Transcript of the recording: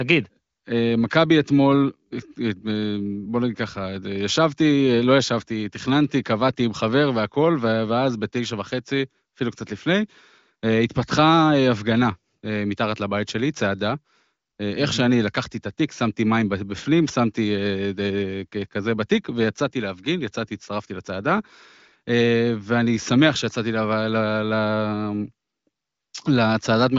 תגיד. מכבי אתמול, בוא נגיד ככה, ישבתי, לא ישבתי, תכננתי, קבעתי עם חבר והכל, ואז בתשע וחצי, אפילו קצת לפני, התפתחה הפגנה מתחת לבית שלי, צעדה. אה, איך mm-hmm. שאני לקחתי את התיק, שמתי מים בפנים, שמתי אה, כזה בתיק, ויצאתי להפגין, יצאתי, הצטרפתי לצעדה, אה, ואני שמח שיצאתי ל... ל... ל... לצעדת